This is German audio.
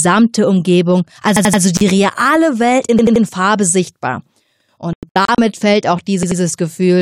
gesamte Umgebung, also die reale Welt in Farbe sichtbar. Und damit fällt auch dieses Gefühl,